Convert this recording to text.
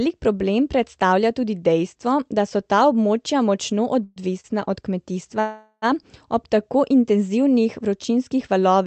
Velik problem predstavlja tudi dejstvo, da so ta območja močno odvisna od kmetijstva, ob tako intenzivnih vročinskih valovih